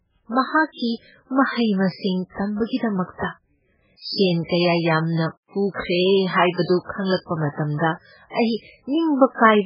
ꯃꯍꯥꯛꯀꯤ ꯃꯍꯩ ꯃꯁꯤꯡ ꯇꯝꯕꯒꯤꯗꯃꯛꯇ ꯁꯦꯟ ꯀꯌꯥ ꯌꯥꯝꯅ ꯄꯨꯈ꯭ꯔꯦ ꯍꯥꯏꯕꯗꯨ ꯈꯪꯂꯛꯄ ꯃꯇꯝꯗ ꯑꯩ ꯅꯤꯡꯕ